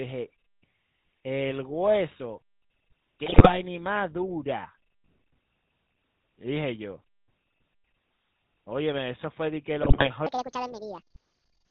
dije, el hueso, qué vaina y más dura. Y dije yo, óyeme, eso fue de que lo mejor que yo he escuchado en mi vida.